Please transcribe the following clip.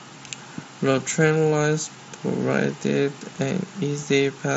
The train lines provided an easy path